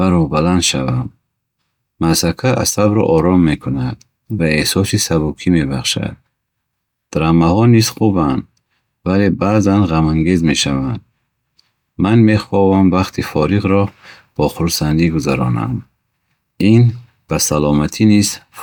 ва рӯҳбаланд шавам. Мазҳака асабро ором мекунад ва эҳсоси сабукӣ мебахшад. Драмаҳо низ хубанд, вале баъзан ғамангез мешаванд. Ман мехоҳам вақти фориғро бо хурсандӣ гузаронам. Ин ба саломатӣ низ